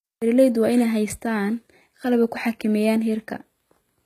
Beeralaydu waa inay haystaan ??qalab ay ku xakameeyaan heerka